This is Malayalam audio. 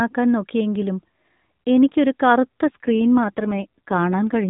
ഓണാക്കാൻ നോക്കിയെങ്കിലും എനിക്ക് ഒരു കറുത്ത സ്ക്രീൻ മാത്രമേ കാണാൻ